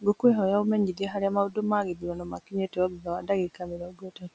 ngũkwĩhoya ũmenyithie harĩa maũndũ ma gĩthurano makinyĩte o thutha wa ndagĩka mĩrongo ĩtatũ